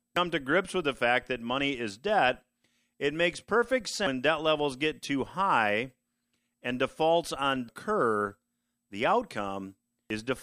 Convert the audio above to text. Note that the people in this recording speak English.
come to grips with the fact that money is debt, it makes perfect sense when debt levels get too high, and defaults on occur, the outcome is